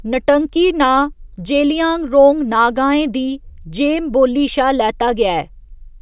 न्टंकी' नांऽ जेलियांगरोंग नागाएं दी जेम बोल्ली शा लैता गेआ ऐ।